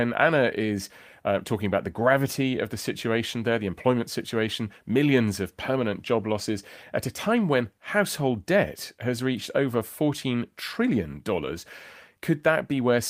Anna is uh, talking about the gravity of the situation there, the employment situation, millions of permanent job losses, at a time when household debt has reached over $14 trillion, could that be where